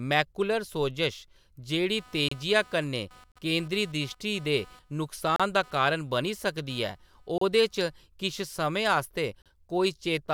macular सोजश, जेह्‌‌ड़ी तेजिया कन्नै केंद्री द्रिश्टी दे नुक्सान दा कारण बनी सकदी ऐ, ओह्‌‌‌‌दे च किश समें आस्तै कोई